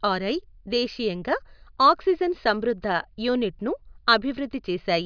దేశీయంగా ఆక్సిజన్ సమృద్ధ యూనిట్ను అభివృద్ధి చేశాయి.